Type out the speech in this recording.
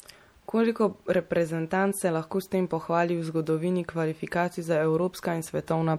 Koliko reprezentanc se lahko s tem pohvali v zgodovini kvalifikacij za evropska in svetovna